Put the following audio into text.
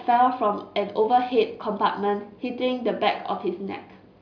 fell from an overhead compartment hitting the back of his neck